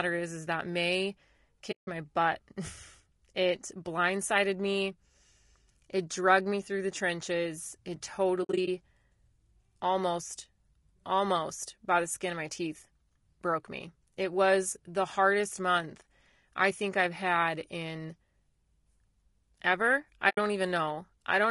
is is that May kicked my butt. it blindsided me. It drugged me through the trenches. It totally almost almost by the skin of my teeth broke me. It was the hardest month I think I've had in ever. I don't even know. I don't